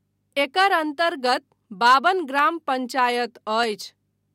एकर अन्तर्गत बाबन ग्राम पंचायत अछि।